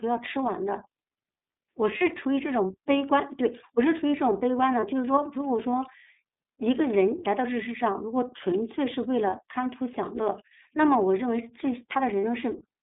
头要吃完的。我是处于这种悲观，对，我是处于这种悲观的，就是说，如果说一个人来到这世上，如果纯粹是为了贪图享乐，那么我认为这他的人生是